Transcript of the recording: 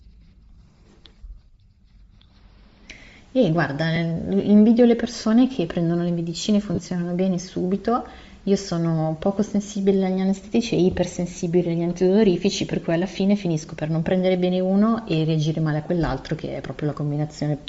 E guarda, invidio le persone che prendono le medicine, funzionano bene subito. Io sono poco sensibile agli anestetici e ipersensibile agli antidolorifici, per cui alla fine finisco per non prendere bene uno e reagire male a quell'altro, che è proprio la combinazione